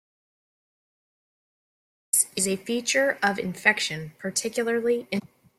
is a feature of infection, particularly in